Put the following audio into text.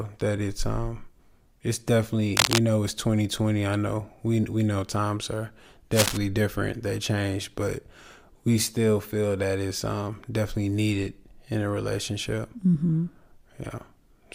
that it's um it's definitely we know it's 2020. I know we we know times are definitely different. They change, but we still feel that it's um definitely needed in a relationship. Mm-hmm. Yeah.